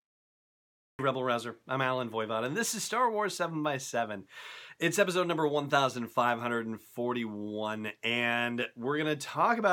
Rebel Rouser. I'm Allen Voivod, and this is Star Wars 7 by 7 It's episode number 1541, and we're going to talk about